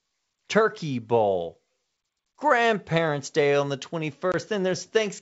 Turkey Bowl. Grandparents' Day on the 21st. Then there's Thanksgiving